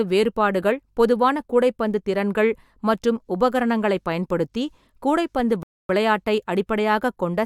வேறுபாடுகள் பொதுவான கூடைப்பந்து திறன்கள் மற்றும் உபகரணங்களைப் பயன்படுத்தி கூடைப்பந்து விளையாட்டை அடிப்படையாகக் கொண்ட